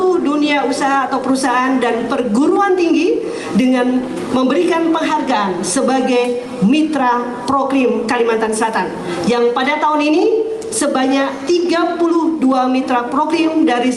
dunia usaha atau perusahaan dan perguruan tinggi dengan memberikan penghargaan sebagai mitra proklim Kalimantan Selatan yang pada tahun ini sebanyak 32 mitra proklim dari